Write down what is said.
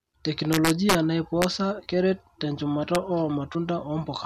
Tekinologia naipoosa keret tenchumata oo matunda ombuka.